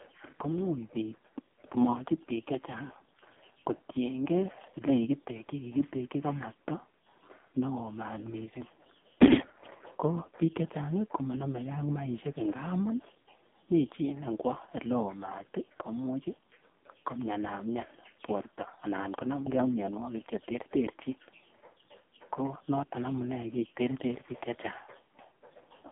komuch komachut biik che chang kotienge ele kigiteki. Kigiteki komosta neo maat mising, ko biik chechang komanamegei ak maaishek ngamun mi chi ne ngwo ole oo maat komuch komiana mian borto anan konamge ak mianwogik che terchin. Ko noton amune kiter biik che chang.